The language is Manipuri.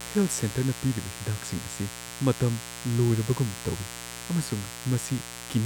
ꯍꯦꯜꯊ ꯁꯦꯟꯇꯔꯅ ꯄꯤꯔꯤꯕ ꯍꯤꯗꯥꯛꯁꯤꯡ ꯑꯁꯤ ꯃꯇꯝ ꯂꯣꯏꯔꯕꯒꯨꯝ ꯇꯧꯋꯤ ꯑꯃꯁꯨꯡ ꯃꯁꯤ